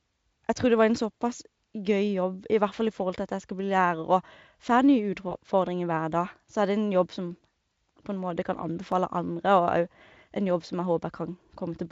Jeg tror det var en såpass gøy jobb, i hvert fall i forhold til at jeg skal bli lærer og får nye utrå fordringer hver dag, så er det en jobb som på en måte kan anbefale andre og òg en jobb som jeg håper jeg kan komme